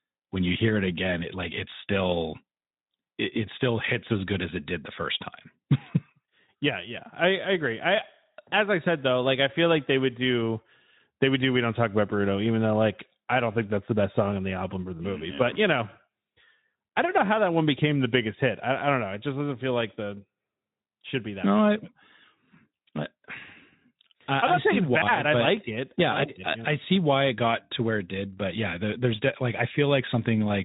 when you hear it again, it like it's still it, it still hits as good as it did the first time. yeah, yeah. I, I agree. I as I said though, like I feel like they would do they would do we don't talk about Bruno, even though like I don't think that's the best song on the album or the movie. Mm-hmm. But you know, I don't know how that one became the biggest hit. I, I don't know. It just doesn't feel like the should be that. No, I, I, I'm not I saying it's why, bad. I like it. Yeah, I, like it, yeah. I, I, see why it got to where it did, but yeah, there, there's de- like I feel like something like